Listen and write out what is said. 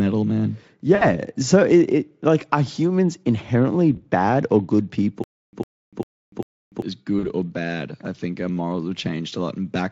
metal, man. Yeah. So it, it like are humans inherently bad or good people? as good or bad. I think our morals have changed a lot. And back